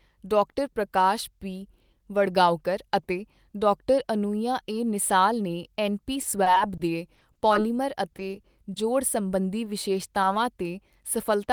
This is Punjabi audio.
ਡਾਕਟਰ ਪ੍ਰਕਾਸ਼ ਪੀ ਵੜਗਾਉਕਰ ਅਤੇ ਡਾਕਟਰ ਅਨੂਈਆ ਏ ਨਿਸਾਲ ਨੇ ਐੱਨਪੀ ਸਵੈਬ ਦੇ ਪੋਲੀਮਰ ਅਤੇ ਜੋੜ ਸਬੰਧੀ ਵਿਸ਼ੇਸ਼ਤਾਵਾਂ ਤੇ